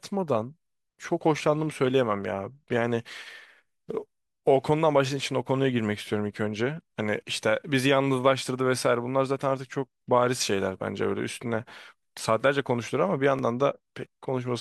dayatmadan çok hoşlandığımı söyleyemem ya. Yani o konudan başladığın için o konuya girmek istiyorum ilk önce. Hani işte bizi yalnızlaştırdı vesaire. Bunlar zaten artık çok bariz şeyler bence öyle üstüne saatlerce konuşulur ama bir yandan da pek konuşmasında